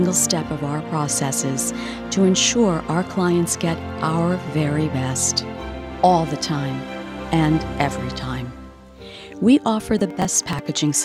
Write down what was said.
step of our processes to ensure our clients get our very best, all the time and every time. We offer the best packaging